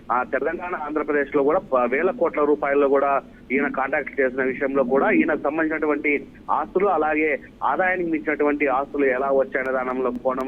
ఆ తెలంగాణ ఆంధ్రప్రదేశ్ లో కూడా వేల కోట్ల రూపాయల్లో కూడా ఈయన కాంటాక్ట్ చేసిన విషయంలో కూడా ఈయనకు సంబంధించినటువంటి ఆస్తులు అలాగే ఆదాయానికి మించినటువంటి ఆస్తులు ఎలా వచ్చాయన్న దానంలో కోణంలో